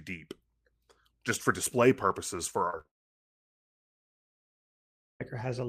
deep, just for display purposes for our has a